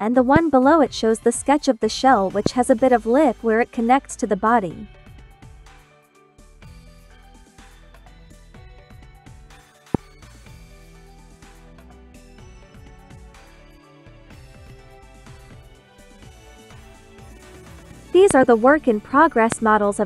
and the one below it shows the sketch of the shell which has a bit of lip where it connects to the body. These are the work-in-progress models of